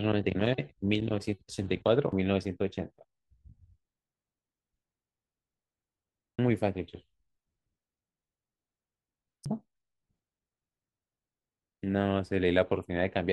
1999, 1964 1980? muy fácil. socio. eso? No, se le dio la oportunidad de cambiarla